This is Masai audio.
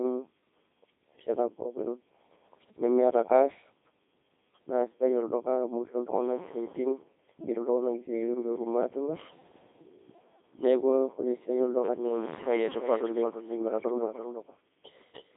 erishata pookin nemiata cash naa sidai olduka amu kisho iltung'anak isiaitin kigeri isiaitin peetum atimirr neeku ore esiai olduka naa esiai etipat oleng emirata olduka.